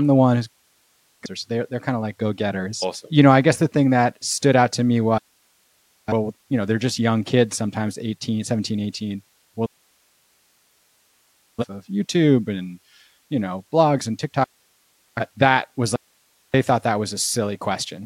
the one who's sponsors. They're they're kind of like go getters. Awesome. You know, I guess the thing that stood out to me was well, you know, they're just young kids, sometimes 18, 17, 18. Well, of YouTube and you know blogs and TikTok But that was they thought that was a silly question.